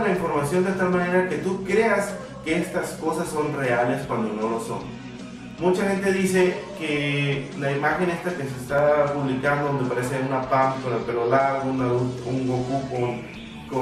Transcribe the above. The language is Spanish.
la información de tal manera que tú creas que estas cosas son reales cuando no lo son. Mucha gente dice que la imagen esta que se está publicando donde parece una PAM con el pelo largo, una, un Goku con